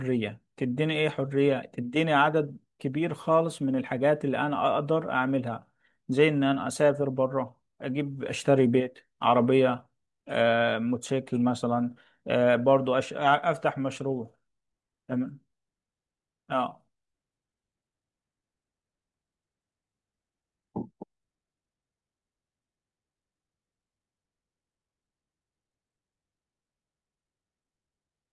حريه تديني ايه حريه تديني عدد كبير خالص من الحاجات اللي انا اقدر اعملها زي ان انا اسافر بره اجيب اشتري بيت عربيه آه موتوسيكل مثلا آه برضو أش... افتح مشروع تمام اه